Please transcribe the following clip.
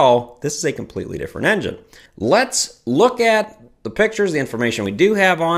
tell, this is a completely different engine. Let's look at the pictures, the information we do have on